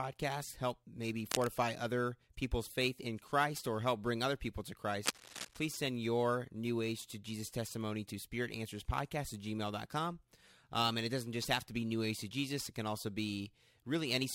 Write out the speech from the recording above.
podcast, help maybe fortify other people's faith in Christ or help bring other people to Christ, please send your new Age to Jesus testimony to spiritanswerspodcast at gmail.com. Um, and it doesn't just have to be new age to Jesus. It can also be really any